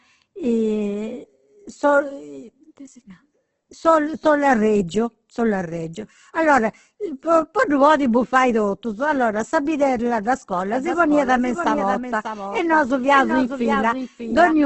ita si nant, s'ollu a regiu, s'ollu a regiu. Allora po ddu podi buffai totus, allora sa bidella de iscola si poniat in sa porta e nosu fiaus in fila, donniunu